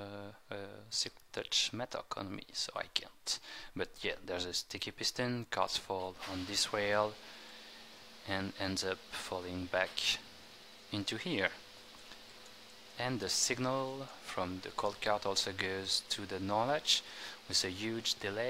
uh, a silk touch mattock on me so I can't but yeah there's a sticky piston cuts fall on this rail and ends up falling back into here and the signal from the cold cart also goes to the NOR latch with a huge